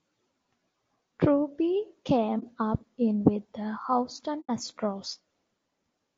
Truby came up in with the Houston Astros.